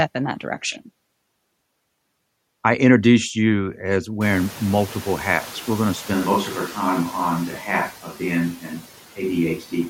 in that direction. I introduced you as wearing multiple hats. We're going to spend most of our time on the hat of being an ADHD